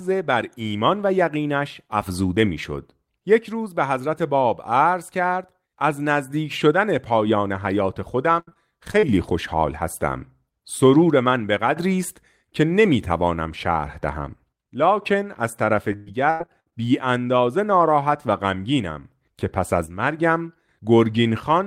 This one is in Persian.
بر ایمان و یقینش افزوده شد یک روز به حضرت باب عرض کرد از نزدیک شدن پایان حیات خودم خیلی خوشحال هستم. سرور من به قدری است که توانم شرح دهم. لاکن از طرف دیگر بی اندازه ناراحت و غمگینم که پس از مرگم گرگین خان